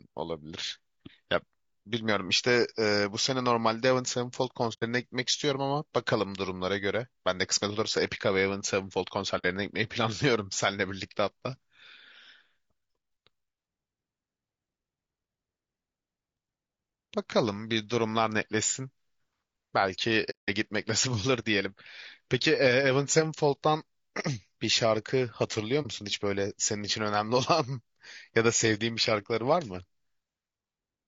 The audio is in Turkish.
olabilir. Ya bilmiyorum işte e, bu sene normalde Avenged Sevenfold konserine gitmek istiyorum ama bakalım durumlara göre. Ben de kısmet olursa Epica ve Avenged Sevenfold konserlerine gitmeyi planlıyorum seninle birlikte hatta. Bakalım bir durumlar netleşsin. Belki gitmek nasip olur diyelim. Peki e, Avenged Sevenfold'dan bir şarkı hatırlıyor musun? Hiç böyle senin için önemli olan ya da sevdiğin bir şarkıları var mı?